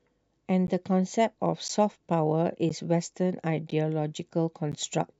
and the concept of soft power is western ideological construct